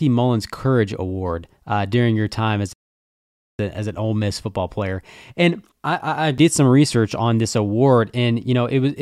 Mullins Courage Award uh, during your time as, a, as an Ole Miss football player. And I, I, did some research on this award, and you know it was